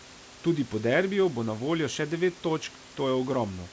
Tudi po derbiju bo na voljo še devet točk, to je ogromno.